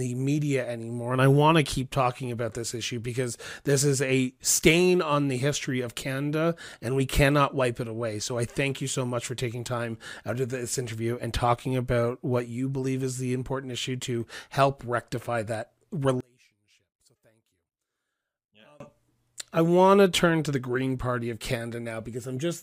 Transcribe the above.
the media anymore. And I want to keep talking about this issue because this is a stain on the history of Canada and we cannot wipe it away. So I thank you so much for taking time out of this interview and talking about what you believe is the important issue to help rectify that relationship. So thank you. Yeah. Um, I want to turn to the Green Party of Canada now because I'm just